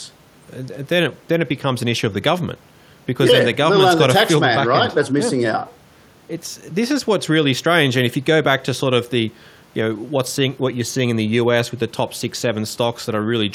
And then it, then it becomes an issue of the government because yeah, then the government's got the to fill man, back right? End. That's missing yeah. out. It's this is what's really strange, and if you go back to sort of the you know what's seeing what you're seeing in the US with the top six seven stocks that are really